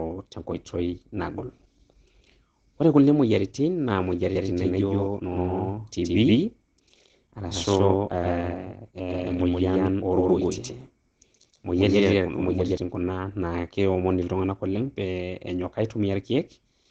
tenkoitoi nagol. Ore nkulie moyiaritin na moyiaritin naijo, no TB,arashu eh emoyian orgoitie. Moyiaritin kuna na keomoni iltung'anak oleng' pe enyok aitumia irkeek,